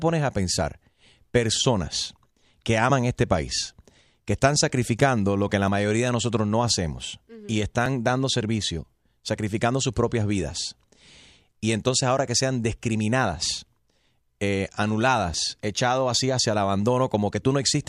pones a pensar, personas que aman este país, que están sacrificando lo que la mayoría de nosotros no hacemos y están dando servicio, sacrificando sus propias vidas. Y entonces ahora que sean discriminadas, eh, anuladas, echado así hacia el abandono, como que tú no existes,